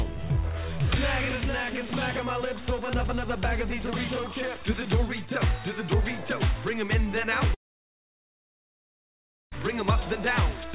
Snagging and snacking, smacking my lips. Open up another bag of these Dorito chips. Do the Dorito. Do the Dorito. Bring 'em in, then out. Bring 'em up, then down.